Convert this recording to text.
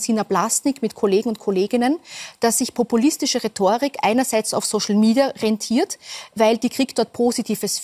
Sina Blasnik mit Kollegen und Kolleginnen, dass sich populistische Rhetorik einerseits auf Social Media rentiert, weil die kriegt dort positives